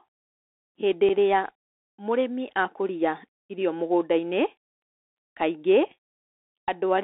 hĩndĩ ĩrĩa mũrĩmi akũria irio mũgũndainĩ, kaingĩ andũ